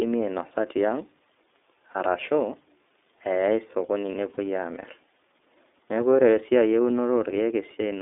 ainosa te aang' arashu eyai sokoni nepoi aamir, naaku ore esiai eunoto orkeek naa esiai